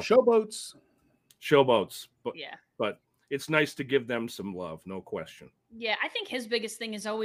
Showboats, showboats, but yeah, but it's nice to give them some love, no question. Yeah, I think his biggest thing is always